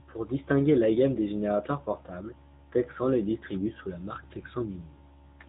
Pour distinguer la gamme des générateurs portables, Teksan les distribue sous la marque TeksanMini.